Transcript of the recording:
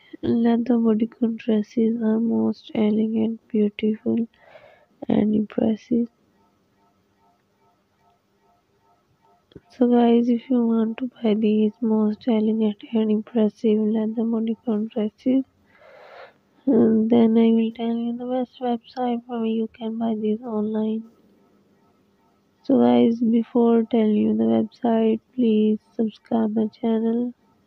Leather bodycon dresses are most elegant, beautiful, and impressive. So, guys, if you want to buy these most elegant and impressive leather bodycon dresses, um, then I will tell you the best website where you can buy these online. So guys, before telling you the website, please subscribe my channel